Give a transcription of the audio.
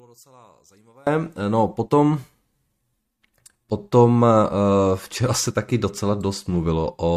docela zajímavé. Eh, no potom, potom uh, včera se taky docela dost mluvilo o